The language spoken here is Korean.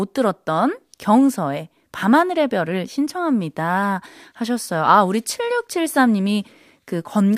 못 들었던 경서의 밤하늘의 별을 신청합니다. 하셨어요. 아, 우리 7673님이 그